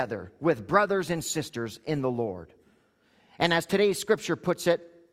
together with brothers and sisters in the Lord. And as today's scripture puts it,